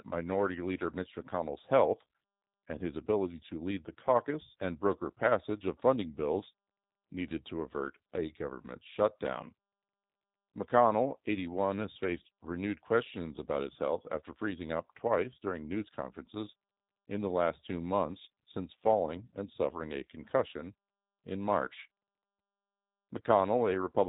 Minority Leader Mitch McConnell's health and his ability to lead the caucus and broker passage of funding bills needed to avert a government shutdown. McConnell, 81, has faced renewed questions about his health after freezing up twice during news conferences in the last two months since falling and suffering a concussion in March. McConnell, a Republican